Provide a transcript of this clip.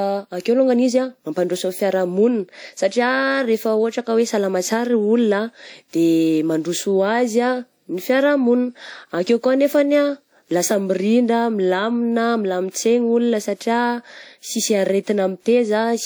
akeo longany izy ah mampandroso ah ny fiarahamonina satria rehefa ohatra ka hoe salama tsara i olona de mandroso hoazy ah ny fiarahamonina, akeo koa nefany ah lasa mirindra, milamina, milam-tsaigna ny olona satria sisy aretina mitaiza ah,